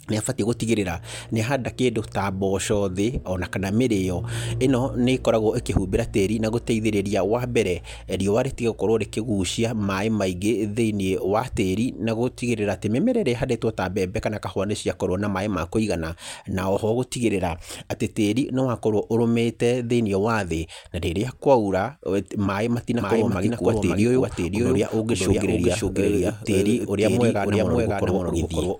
nĩ abatiĩ gũtigĩrĩra nĩ ahanda kĩndũ ta mboci thĩ, ona kana mĩrĩyo. ĩno nĩ ĩkoragwo ĩkĩhumbĩra tĩĩri, na gũteithĩrĩria, wa mbere, riũa rĩtige gũkorwo rĩkĩgũcia maaĩ maingĩ thĩiniĩ wa tĩĩri na gũtigigĩrĩra mĩmera ĩrĩa ĩhandĩtwo ta mbembe, kana kahũa nĩ ciakorwo na maaĩ ma kũigana. Na oho, gũtigĩrĩra atĩ tĩĩri nĩ wakorwo ũrũmĩte thĩiniĩ wa thĩĩ, na rĩrĩa kwaura maaĩ matinakorwo magĩkuũa tĩĩri ũyũ, ũndũ ũrĩa ũngĩcũngĩrĩria tĩĩri ũrĩa mwega na mũnoru gũkorwo ũgĩthiĩ.